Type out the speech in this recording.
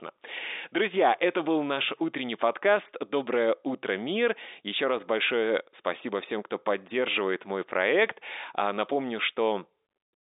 Друзья, это был наш утренний подкаст. Доброе утро, мир. Еще раз большое спасибо всем, кто поддерживает мой проект. А, напомню, что